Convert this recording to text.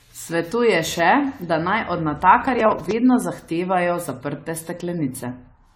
Svetuje še, da naj od natakarjev vedno zahtevajo zaprte steklenice.